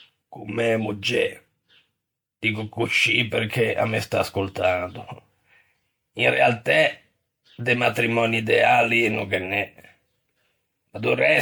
con mæ moggê (diggo coscì perché a me sta ascoltando). In realtæ de matrimòni ideali no ghe n'é, ma do